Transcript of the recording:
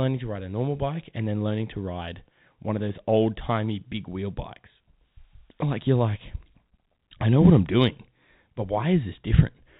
learning to ride a normal bike and then learning to ride one of those old timey big wheel bikes. Like you're like I know what I'm doing, but why is this different?